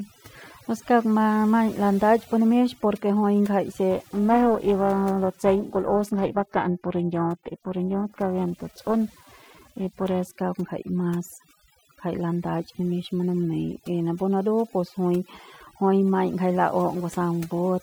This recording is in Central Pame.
Pua kauk ma maiñ landach pu nimix por ke jui ngjai se mejeu y batseiñ kul'us ngjai bakat pu ringiaut y pu rigniaut kauk bien tuts'un y pures kauk ngjai mas ngjai landach nimix manamei y napu naru pus jui, jui maiñ jai la'u ngusaung but